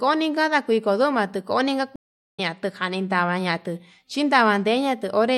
inkonika kui kodoma tutachiña kundamatu, kanin ndavaña tuu chindava ndeña uu onré